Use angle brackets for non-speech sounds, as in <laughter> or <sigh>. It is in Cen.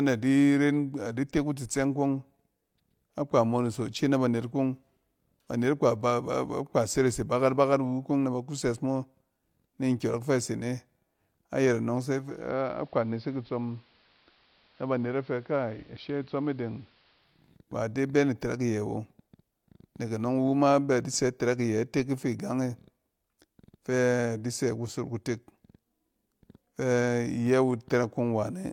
nɛ di ren a di te kutsitsɛng kong. Akpa monoso ice na banet kong, banet kpa <unintelligible> kpa serese bakat bakat ni wu kong nɛ ba ku sɛs mo ni nkyↄrↄk fɛ se ne. Ayɛt anↄng se <hesitation> akpa nesek itsↄm nɛ banet afɛ kai, ashe itsↄm e deng ba ide bɛ ni tɛrɛk iyɛ awo. Nek anↄng iwu ma bɛ di sɛ itɛrɛk iyɛ itek ifi gang e fɛ adi sɛ kusot kutek fɛ iyɛ wu tɛrɛk kong wane